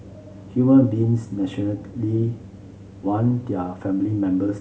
human beings naturally want their family members